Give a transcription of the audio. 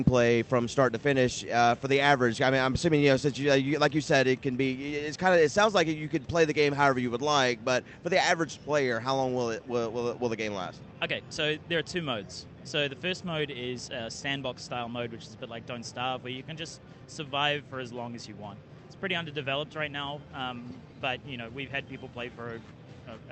gameplay from start to finish uh, for the average? I mean, I'm assuming you know, since you, uh, you like you said, it can be. It's kind of. It sounds like you could play the game however you would like, but for the average player, how long will it will, will, will the game last? Okay, so there are two modes. So the first mode is a sandbox style mode, which is a bit like Don't Starve, where you can just survive for as long as you want it's pretty underdeveloped right now. Um, but you know, we've had people play for a,